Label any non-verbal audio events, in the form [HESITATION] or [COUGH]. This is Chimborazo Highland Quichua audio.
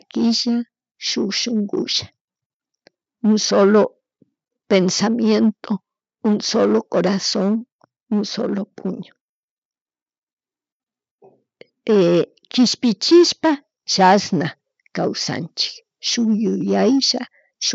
maquilla, shuk shunkulla, un solo pensamiento, un solo corazon, un solo puño. [HESITATION] Kishpichishpa chashna kawsanchik shuk yuyaylla, shuk